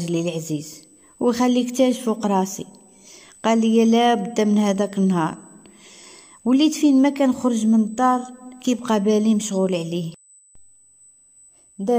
العزيز ويخليك تاج فوق راسي قال لي لا بد من هذاك النهار وليت فين ما كنخرج من الدار كيبقى بالي مشغول عليه